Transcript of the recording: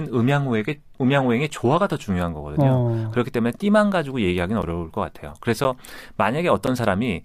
음양호행의 음양오행의 조화가 더 중요한 거거든요. 어. 그렇기 때문에 띠만 가지고 얘기하기는 어려울 것 같아요. 그래서 만약에 어떤 사람이